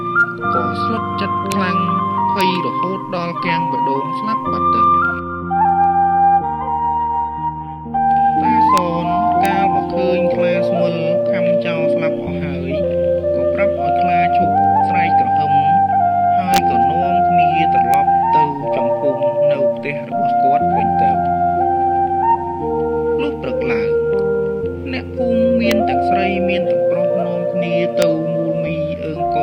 ក៏ស្លុតចិត្តខ្លាំងភ័យរហូតដល់កាំងបដូងស្លាប់បាត់ទៅ